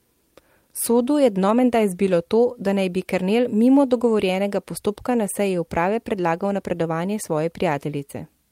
Sodu je dno menda izbilo to, da naj bi Kernel mimo dogovorjenega postopka na seji uprave predlagal napredovanje svoje prijateljice.